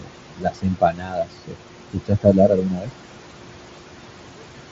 las empanadas. ¿Escuchaste hablar alguna vez?